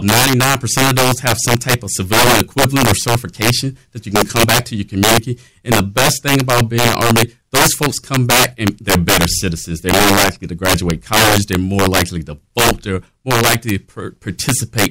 99% of those have some type of civilian equivalent or certification that you can come back to your community. And the best thing about being in the Army, those folks come back and they're better citizens. They're more likely to graduate college. They're more likely to vote. They're more likely to per- participate